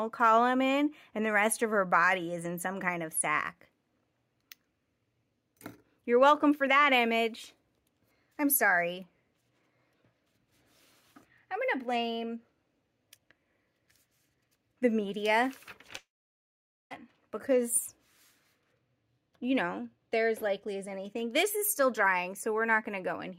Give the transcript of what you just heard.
column in, and the rest of her body is in some kind of sack. You're welcome for that image. I'm sorry. I'm going to blame the media because, you know, they're as likely as anything. This is still drying, so we're not going to go in